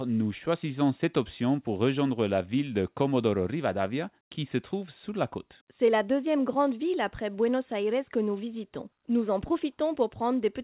nous choisissons cette option pour rejoindre la ville de Comodoro Rivadavia qui se trouve sur la côte. C'est la deuxième grande ville après Buenos Aires que nous visitons. Nous en profitons pour prendre des